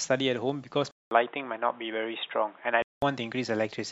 study at home because my lighting might not very strong and i don't want to increase the electricity